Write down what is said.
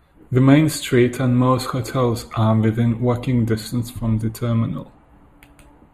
The main street and most hotels are within walking distance from the terminal.